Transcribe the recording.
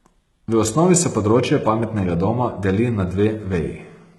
V osnovi se področje pametnega doma deli na dve veji.